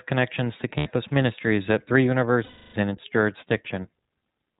connections to campus ministries at three universities in its jurisdiction.